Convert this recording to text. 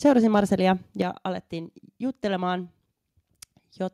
seurasin Marcelia ja alettiin juttelemaan